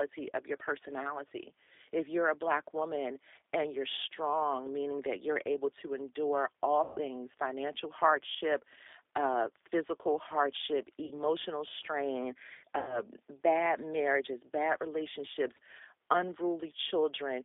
of your personality. If you're a black woman and you're strong, meaning that you're able to endure all things financial hardship, uh, physical hardship, emotional strain, bad marriages, bad relationships, unruly children,